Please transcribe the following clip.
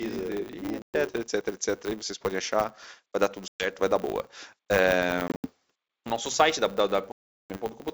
Deezer, Deezer e etc, etc, etc. Aí vocês podem achar, vai dar tudo certo, vai dar boa. É, nosso site, www.nerdman.com.br,